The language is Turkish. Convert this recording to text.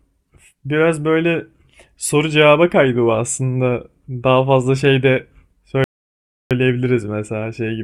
biraz böyle soru cevaba kaydı bu aslında. Daha fazla şey de söyleyebiliriz mesela şey